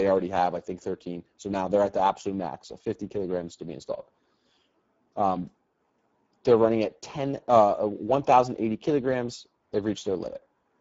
they already have, I think, 13. So now they're at the absolute max of 50 kilograms to be installed. Um, they're running at 10, uh, uh 1,080 kilograms. They've reached their limit.